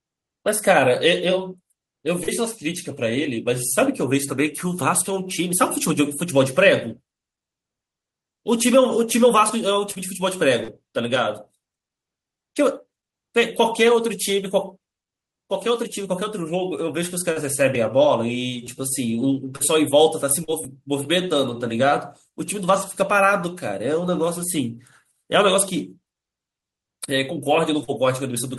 Mas, cara, eu, eu, eu vejo as críticas pra ele, mas sabe que eu vejo também que o Vasco é um time. Sabe o futebol de, futebol de prego? O time é um, o time é um Vasco, é um time de futebol de prego, tá ligado? Que pe- qualquer outro time, qual- qualquer outro time, qualquer outro jogo, eu vejo que os caras recebem a bola e, tipo assim, o, o pessoal em volta tá se mov- movimentando, tá ligado? O time do Vasco fica parado, cara. É um negócio assim. É um negócio que é, concorde ou não concorde com a demissão do